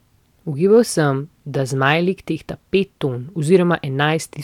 Ugibal sem, da zmajelik tehta pet ton oziroma enajst